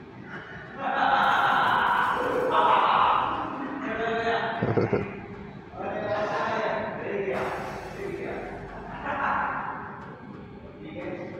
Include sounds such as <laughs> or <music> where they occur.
<laughs> Ko